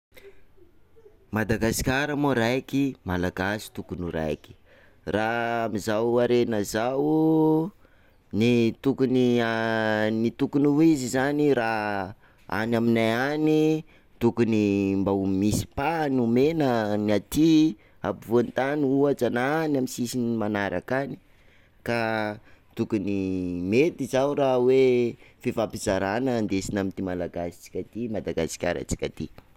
Madagasikara moa raiky, malagasy tokony ho raiky raha amin'izao harena zao, ny tokony an tokony ho izy zany raha aminay any tokony mba ho misy pahany homena ny at ampovoantany ohatra na amin'ny sisiny manaraka any ka tokony mety zao raha hoe fifampizarana no ndesina amty malagasitsika ty- Madagasikaratsika ty